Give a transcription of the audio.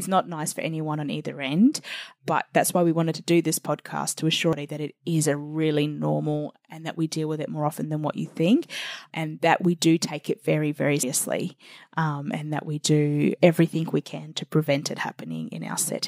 it's not nice for anyone on either end, but that's why we wanted to do this podcast to assure everybody that it is a really normal and that we deal with it more often than what you think, and that we do take it very, very seriously, um, and that we do everything we can to prevent it happening in our setting.